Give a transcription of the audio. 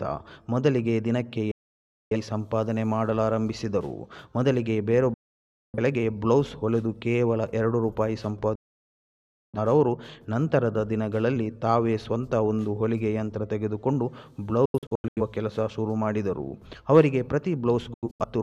ಮೊದಲಿಗೆ ದಿನಕ್ಕೆ ಸಂಪಾದನೆ ಮಾಡಲಾರಂಭಿಸಿದರು ಮೊದಲಿಗೆ ಬೇರೊಬ್ಬರ ಕೆಳಗೆ ಬ್ಲೌಸ್ ಹೊಲೆದು ಕೇವಲ ಎರಡು ರೂಪಾಯಿ ಸಂಪಾದಿಸುತ್ತಿದ್ದ ಕಲ್ಪನಾರವರು ನಂತರದ ದಿನಗಳಲ್ಲಿ ತಾವೇ ಸ್ವಂತ ಒಂದು ಹೊಲಿಗೆ ಯಂತ್ರ ತೆಗೆದುಕೊಂಡು ಬ್ಲೌಸ್ ಹೊಲಿಯುವ ಕೆಲಸ ಶುರು ಮಾಡಿದರು ಅವರಿಗೆ ಪ್ರತಿ ಬ್ಲೌಸ್ಗೂ ಹತ್ತು